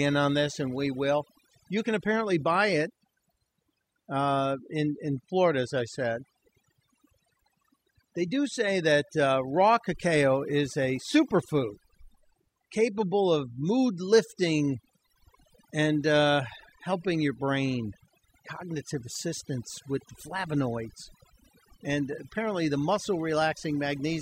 in on this, and we will. You can apparently buy it uh, in in Florida, as I said. They do say that uh, raw cacao is a superfood, capable of mood lifting and uh, helping your brain. Cognitive assistance with the flavonoids and apparently the muscle relaxing magnesium.